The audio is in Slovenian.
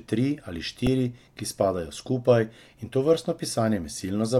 tri ali štiri, ki spadajo skupaj, in tovrstno pisanje me silno